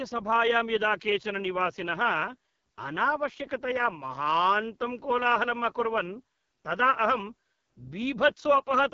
सभायां यदा केचन निवासिनः अनावश्यकतया महान्तं कोलाहलं अकुर्वन् तदा अहं बीभत्सोपहतः